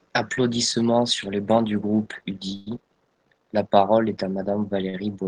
(Applaudissements sur les bancs du groupe UDI.) La parole est à Madame Valérie Boyer.